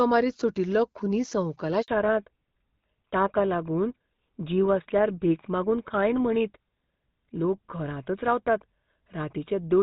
मारीत सुटिल्लो खुनी संवकला शारांत. ताका लागून जीव आसल्यार भीक मागून खायन म्हणीत, लोक घरांतच रावतात रातिचे दडी